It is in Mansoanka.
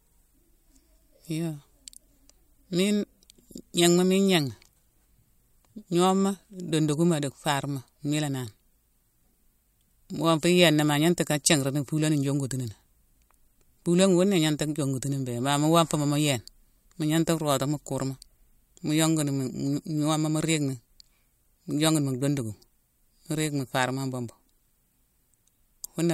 Iyo, mine, gnangh ma mine gnangh ni; gnooma dondukuma dii farma mmhila nani. Wonfo yéna man gnanta ka thianrani fuloone njongutinama. Fuloone wuna ignanta jongutini mbé, bar mu wonfuma mu yéne, mu gnanta rootu mu kurma. Mu yonguni- mu- mu- mu gnooma mu riig ni mu yonguni mu donduguma, mu riig mu farma an buma. Fu na